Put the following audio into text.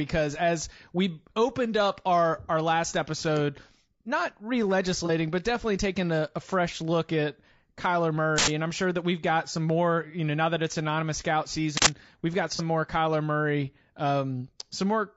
because as we opened up our our last episode, not re-legislating, but definitely taking a, a fresh look at Kyler Murray, and I'm sure that we've got some more. You know, now that it's anonymous scout season, we've got some more Kyler Murray, um, some more